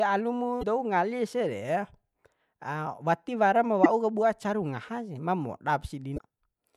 alu mu dou ngali se re wati wara ma wa'u kabua caru ngaha sih ma modap sih di